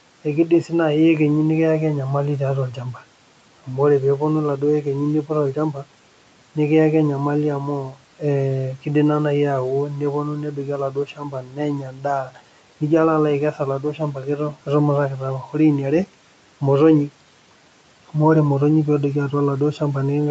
ekidim sii naaji iyekenyi nikiyaki enyamali tiatua olchampa. nepuonu iladuoo yekenyi niput olchampa, nikiyaki enyamali amu, kidim naaji ayetu nikiyaki oladuo shampa, nenya edaa. nijo alp aikes oladuoo shampa kitumitakita apa. ore eniare imotonyik. amu ore motonyik pee edoiki oladuoo shampa. nenya